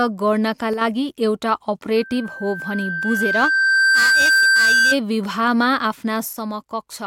गर्नाका लागि एउटा अपरेटिभ हो भनी बुझेर, आएसआईले विवाहमा आफ्ना समकक्षहरूलाई